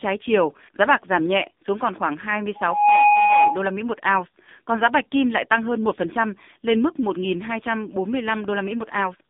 trái chiều, giá bạc giảm nhẹ xuống còn khoảng 26,07 đô la Mỹ một ounce, còn giá bạch kim lại tăng hơn 1% lên mức 1.245 đô la Mỹ một ounce.